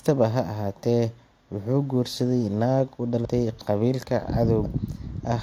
kastaba ha ahaatee, wuxuu guursaday naag u dhalatay qabiilka cadowga ah